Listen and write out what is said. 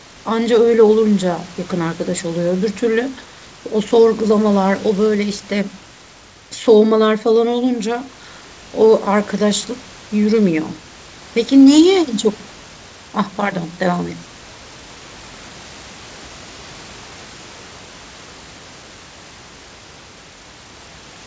anca öyle olunca yakın arkadaş oluyor. Öbür türlü o sorgulamalar, o böyle işte soğumalar falan olunca o arkadaşlık yürümüyor. Peki neyi en çok... Ah pardon devam et.